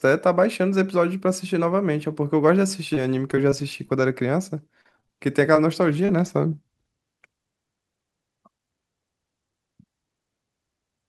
até estar baixando os episódios pra assistir novamente, ó, porque eu gosto de assistir anime que eu já assisti quando era criança, que tem aquela nostalgia, né, sabe?